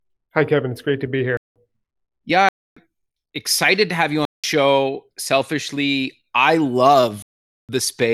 Hi, Kevin. It's great to be here. Yeah, excited to have show. Selfishly, I love the